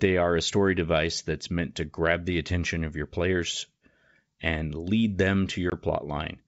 they are a story device that's meant to grab the attention of your players and lead them to your plot line.